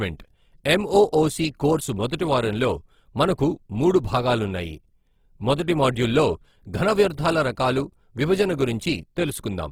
MOOC course మొదటివారంలో మనకు మూడు భాగాలున్నాయి. మొదటి మాడ్యూల్లో ఘన వ్యర్థాల రకాలు విభజన గురించి తెలుసుకుందాం.